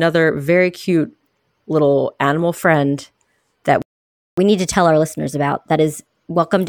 another very cute little animal friend that we need to tell our listeners about. That is welcomed